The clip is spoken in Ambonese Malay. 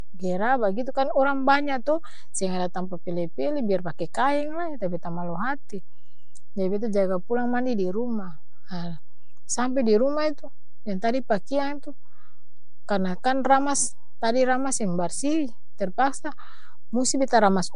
Ge'ra bagitu kan orang banya too seng ada tampa pele-pele biar pake kaeng lai, tap beta malu hati, jadi beta jaga pulang mandi di ruma, haa sampe di ruma itu, yang tadi pakeang itu, karna kan ramas tadi ramas seng barsi, terpaksa musti beta ramas